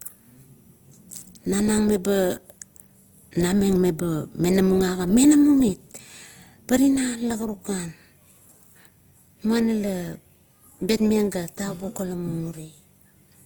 namang nameng meba menamung aga menamung it. Pa tinan la karukan, muana a betmeng ga tauk ila mumuri.